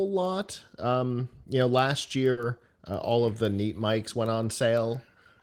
lot. Um, you know, last year uh, all of the neat mics went on sale